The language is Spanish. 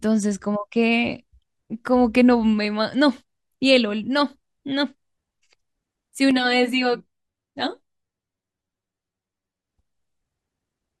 entonces como que, como que no me, ma- no, hielo, no, no. Si una vez digo, ¿ah?